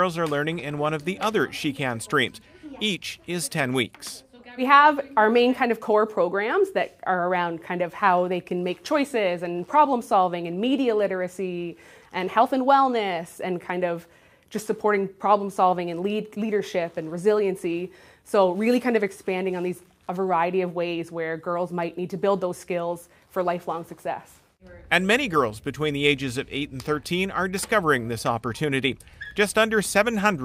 girls are learning in one of the other She Can streams. Each is 10 weeks. We have our main kind of core programs that are around kind of how they can make choices and problem solving and media literacy and health and wellness and kind of just supporting problem solving and lead leadership and resiliency. So really kind of expanding on these a variety of ways where girls might need to build those skills for lifelong success. And many girls between the ages of 8 and 13 are discovering this opportunity. Just under 700